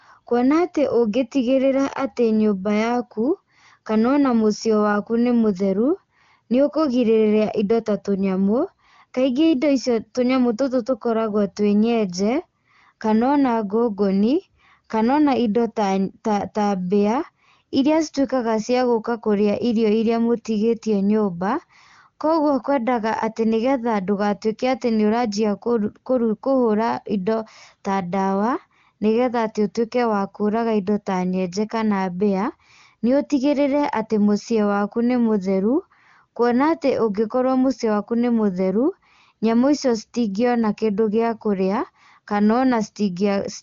kuona atĩ ũngĩtigĩrĩra atĩ nyumba yaku, kana ona mũciĩ waku nĩ mũtheru, nĩũkũgirĩrĩria indo ta tũnyamu, kaingĩ indo icio tũnyamũ tũtũ tũkoragwo twĩ nyenje, kana ona ngũngũni, kana ona indo ta nya ta ta mbĩa, iria cituĩkaga cia gũka kũrĩa irio mũtigĩtie nyumba, koguo kwendaga atĩ nĩgetha ndũgatuĩke atĩ nĩũranjia kuru kuru kũhũra indo ta ndawa, nĩgetha atĩ ũtuĩke wa kũraga indo ta nyenje kana mbĩa, nĩ ũtigĩrĩre atĩ mũciĩ waku nĩ mũtheru, kuona atĩ ũngĩkorwo mũciĩ waku mĩ mũtheru. nyamũ icio citingĩona kindũ gĩa kũrĩa kana ona citi